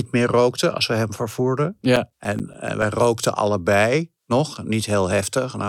meer rookten als we hem vervoerden. Ja. En, eh, wij rookten allebei nog. Niet heel heftig. Nou,